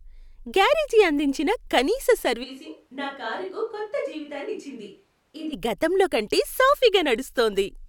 Garage అందించిన కనీస servicing నా కారుకు కొత్త జీవితాన్ని ఇచ్చింది, ఇది గతంలో కంటే సాఫీగా నడుస్తోంది!